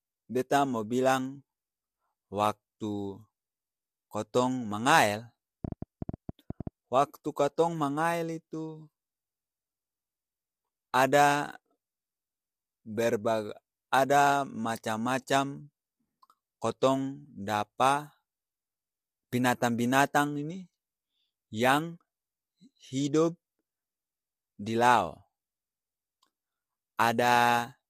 beta mau bilang waktu kotong mangael, waktu katong mangael itu, ada berbagai ada macam-macam kotong dapa binatang-binatang ini yang hidop di lao. Ada